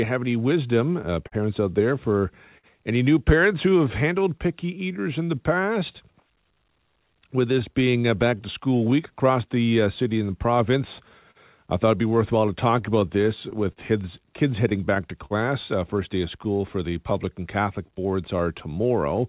have any wisdom, uh, parents out there, for any new parents who have handled picky eaters in the past? With this being a back to school week across the uh, city and the province, I thought it'd be worthwhile to talk about this with kids, kids heading back to class. Uh, first day of school for the public and Catholic boards are tomorrow.